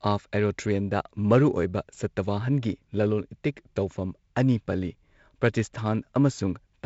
of ꯑꯦꯔꯣꯊ꯭ꯔꯤꯌꯟꯗ ꯃꯔꯨꯑꯣꯏꯕ ꯁꯇꯋꯥꯍꯟꯒꯤ ꯂꯂꯣꯟ ꯏꯇꯤꯛ ꯇꯧꯐꯝ ꯑꯅꯤ ꯄꯜꯂꯤ ꯄ꯭ꯔꯇꯤꯁꯊꯥꯟ ꯑꯃꯁꯨꯡ